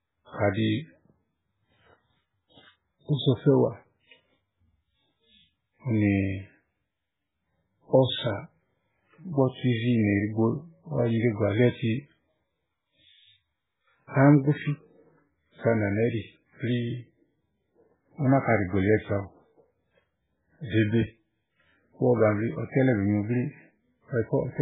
kàɖi òó so ɔfɛ́ waa úni ɔwɔ sàà ígbɔ ɔwɔ tu iziìnè ɖiigbo, ɔwɔ nyregùà li áyiti à nà mì gofi ànà nà íɖì blíí yá úni náka líí áyiti aɖu ɖèe be ígbɔ ɔwɔ gagla ɖèé, ɔwɔ tálɔ ìbì nyo blí, ɔwɔ yifá ɔwɔ